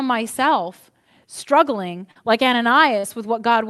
myself struggling like Ananias with what God